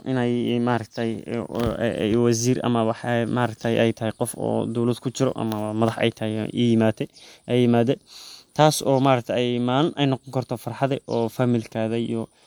inay ma aragte ee waziir ama ay tagay qof oo dowlad kujiro amaba madax ay imaade tasso ma aragte ay malin noqon karto farxad oo familkaga iyo